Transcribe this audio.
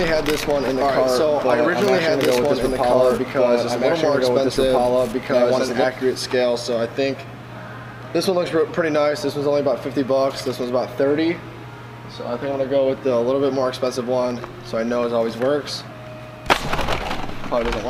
All right, so I originally had this one in the cart, but I'm actually gonna go with this Rapala because it's a little more expensive and I want an accurate scale. So I think this one looks pretty nice. This one's only about 50 bucks. This one's about 30. So I think I'm gonna go with the a little bit more expensive one. So I know it always works. Probably doesn't